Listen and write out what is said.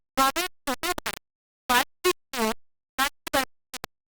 ভাভের ছোট ভাই বালকৃষ্ণও গান্ধীবাদী ছিলেন।